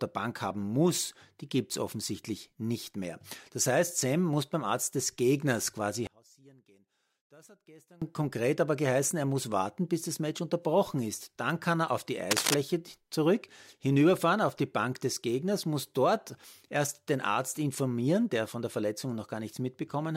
der Bank haben muss, die gibt es offensichtlich nicht mehr. Das heißt, Sam muss beim Arzt des Gegners quasi hausieren gehen. Das hat gestern konkret aber geheißen, er muss warten, bis das Match unterbrochen ist. Dann kann er auf die Eisfläche zurück, hinüberfahren auf die Bank des Gegners, muss dort erst den Arzt informieren, der von der Verletzungen noch gar nichts mitbekommen